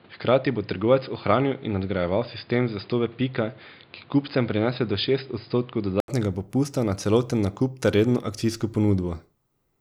Hkrati bo trgovec ohranil in nadgrajeval sistem zvestobe Pika, ki kupcem prinese do šest odstotkov dodatnega popusta na celoten nakup ter redno akcijsko ponudbo.